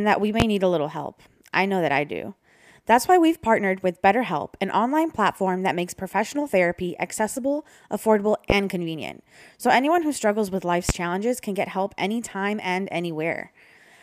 that we may need a little help. I know that I do. That's why we've partnered with BetterHelp, an online platform that makes professional therapy accessible, affordable, and convenient. So anyone who struggles with life's challenges can get help anytime and anywhere.